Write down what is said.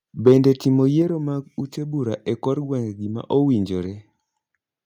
Bende timo yiero mag ute bura e kor gweng'e gima owinjore?